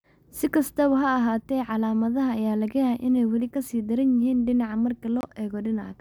Si kastaba ha ahaatee, calaamadaha ayaa laga yaabaa inay weli ka sii daran yihiin dhinac marka loo eego dhinaca